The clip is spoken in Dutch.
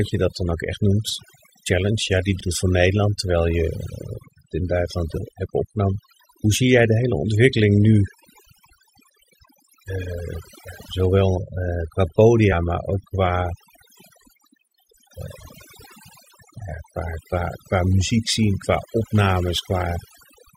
dat je dat dan ook echt noemt. Challenge, ja, die doet het voor Nederland, terwijl je eh, het in Duitsland hebt opgenomen. Hoe zie jij de hele ontwikkeling nu? Eh, ja, zowel eh, qua podia, maar ook qua, nou ja, qua, qua, qua muziek zien, qua opnames, qua